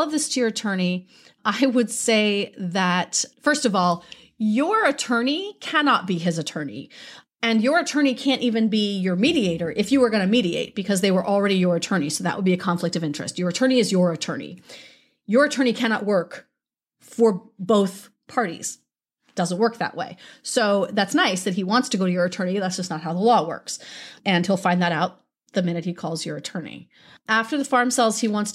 of this to your attorney. I would say that, first of all, your attorney cannot be his attorney. And your attorney can't even be your mediator if you were going to mediate because they were already your attorney. So that would be a conflict of interest. Your attorney is your attorney. Your attorney cannot work for both parties doesn't work that way. So that's nice that he wants to go to your attorney. That's just not how the law works. And he'll find that out the minute he calls your attorney. After the farm sells, he wants